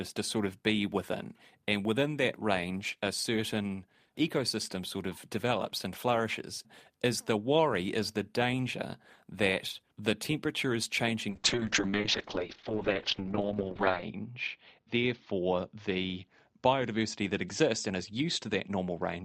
to sort of be within, and within that range, a certain ecosystem sort of develops and flourishes. Is the worry, is the danger that the temperature is changing too dramatically for that normal range, therefore the biodiversity that exists and is used to that normal range